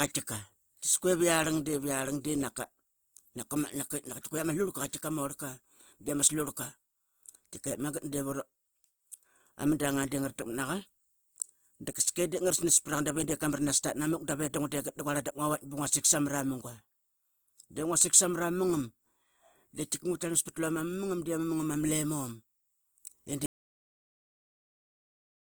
qaiqias que viarlang de viarlang de naka dia ama slurka. Dep mangat dama dauya denga gratakmat naqa dakske dep qrasnas praqa davep qarmaranas aratamat dave dangna sik samara ma munga de qaitka nguitkiar. Loma mamungam divama mungam ama lemom i de